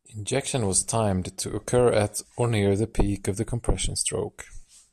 Injection was timed to occur at or near the peak of the compression stroke.